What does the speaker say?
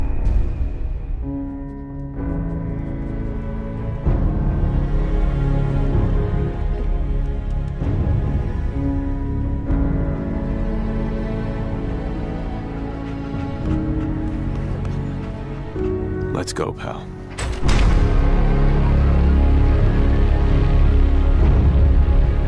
Let's go, pal.